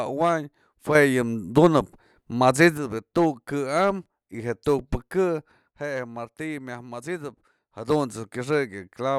kubawëwayn jue yë dunëp, mat'sitëp tu'uk këam y je tukpë kë'ë je'e je martillo myaj mat'sitëp jadunt's kyëxëk je clavo